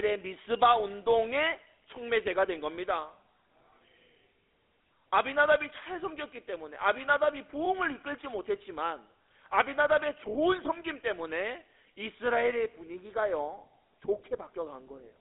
미스바 운동의 촉매제가 된 겁니다. 아비나답이 잘 섬겼기 때문에 아비나답이 부흥을 이끌지 못했지만 아비나답의 좋은 섬김 때문에 이스라엘의 분위기가요 좋게 바뀌어간 거예요.